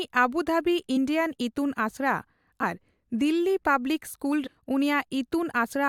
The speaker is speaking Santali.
ᱟᱵᱩᱫᱷᱟᱵᱤ ᱤᱱᱰᱤᱭᱟᱱ ᱤᱛᱩᱱ ᱟᱥᱲᱟ ᱟᱨ ᱫᱤᱞᱞᱤ ᱯᱟᱵᱞᱤᱠ ᱥᱠᱩᱞᱨᱮ ᱩᱱᱤᱭᱟᱜ ᱤᱛᱩᱱ ᱟᱥᱲᱟ